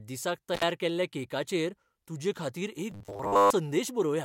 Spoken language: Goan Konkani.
वाडदिसाक तयार केल्ल्या केकाचेर तुजेखातीर एक बरो संदेश बरोवया.